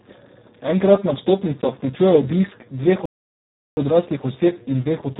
Enkratna vstopnica vključuje obisk dveh odraslih oseb in dveh